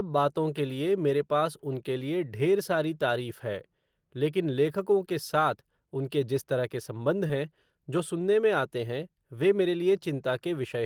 बातों के लिए, मेरे पास उनके लिए, ढेर सारी तारीफ़ है, लेकिन लेखकों के साथ, उनके जिस तरह के संबंध हैं, जो सुनने में आते हैं, वे मेरे लिए चिंता के विषय